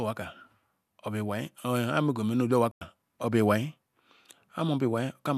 mah kah obu iwai nham nchoro neh imeh ni elu mah kah obu iwai